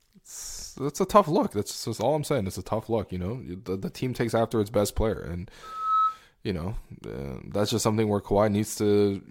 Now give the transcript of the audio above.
It's, that's a tough look. That's, that's all I'm saying. It's a tough look, you know? The, the team takes after its best player. And, you know, uh, that's just something where Kawhi needs to,